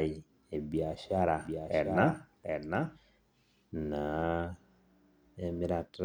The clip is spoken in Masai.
ebiashara ena na emirata